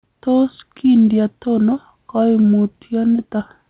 Tos kindiotono koimutioniton?